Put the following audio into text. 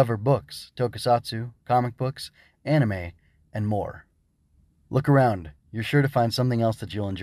cover books, tokusatsu, comic books, anime, and more. Look around, you're sure to find something else that you'll enjoy